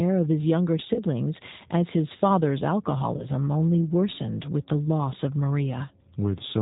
of his younger siblings as his father's alcoholism only worsened with the loss of Maria. With so